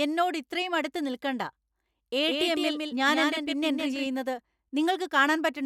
എന്നോട് ഇത്രയും അടുത്ത് നിൽക്കണ്ട ! എ.ടി.എം.ൽ ഞാൻ എന്‍റെ പിൻ എൻട്രി ചെയുന്നത് നിങ്ങൾക്ക് കാണാൻ പറ്റണില്ലേ